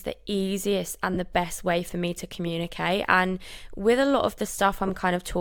the easiest and the best way for me to communicate and with a lot of the stuff I'm kind of